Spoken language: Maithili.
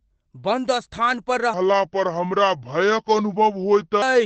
बन्द स्थान पर रहला पर हमरा भयक अनुभव होइत अछि।